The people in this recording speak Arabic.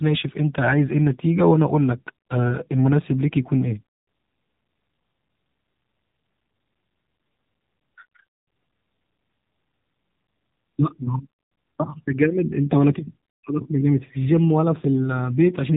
ناشف انت عايز ايه النتيجه وانا اقول لك آه المناسب ليك يكون ايه لا ضغط جامد انت ولا كيك ضخم جامد في الجيم ولا في البيت عشان